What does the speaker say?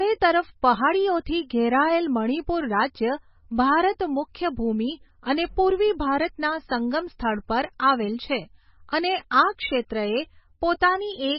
તરફ પહાડીઓથી ઘેરાયેલ મણિપુર રાજ્ય ભારત મુખ્ય ભૂમિ અને પૂર્વી ભારતના સંગમ સ્થળ પર આવેલ છે અને આ ક્ષેત્રએ પોતાની